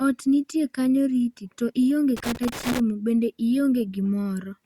ot nitie kanyo riti to ionge kata chiemo, bende ionge gimoro."